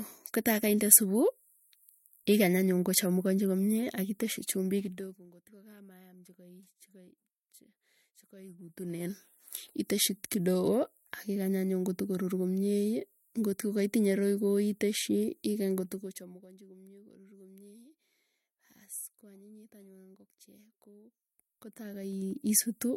kotaa kainde supuu igany anyuny kochamukanchi komie, akiteschi chumbik kidogo ngotko kamayam chekai chelkai che chekaikutunen iteschi kidogo, akikany anyun kotorur komie ngotko kaitinye royco iteschi igany kotokochamukanchi komie korur komie aas koanyinyit anyun ngokchie ko kotaa kai isutu